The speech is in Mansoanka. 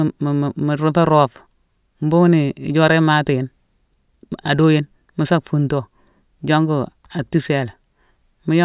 mu- mu- mu- dhi fo roofe, mughune yi i jorane imati yune- adu yine. Mu sa funto, jongu a tisélé. Mu